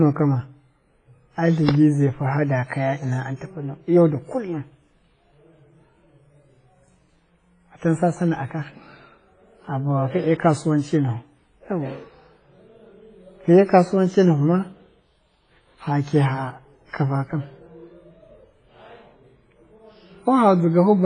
kama, ai tlɨnji e fufada kaya ɨna an tafu you da kullum, fatansa sana a ka fabawafu e kasuwanci nafu yau wa, fiye kasuwanci nafu ma fa kiya fa kafa kan, ko fa dʒɨgafu